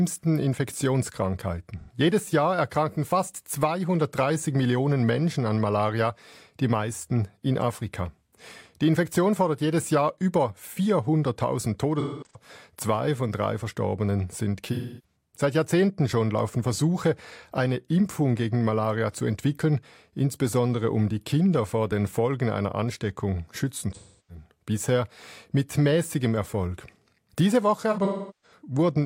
schlimmsten Infektionskrankheiten. Jedes Jahr erkranken fast 230 Millionen Menschen an Malaria, die meisten in Afrika. Die Infektion fordert jedes Jahr über 400.000 Todesopfer. Zwei von drei Verstorbenen sind Kinder. Seit Jahrzehnten schon laufen Versuche, eine Impfung gegen Malaria zu entwickeln, insbesondere um die Kinder vor den Folgen einer Ansteckung schützen Bisher mit mäßigem Erfolg. Diese Woche aber nun wurden